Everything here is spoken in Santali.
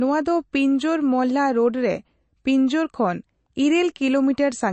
ᱱᱚᱣᱟ ᱫᱚ ᱯᱤᱧᱡᱳᱨᱼᱢᱚᱞᱞᱟ ᱨᱳᱰ ᱨᱮ ᱯᱤᱧᱡᱳᱨ ᱠᱷᱚᱱ ᱘ ᱠᱤᱞᱳᱢᱤᱴᱟᱨ